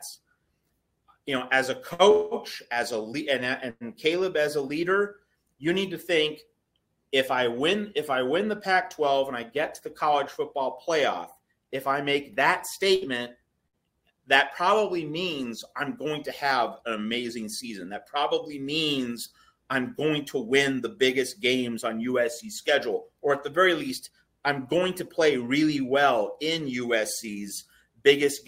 You know, as a coach, as a lead, and, and Caleb as a leader, you need to think if I win if I win the Pac-12 and I get to the college football playoff, if I make that statement, that probably means I'm going to have an amazing season. That probably means I'm going to win the biggest games on USC's schedule, or at the very least, I'm going to play really well in USC's biggest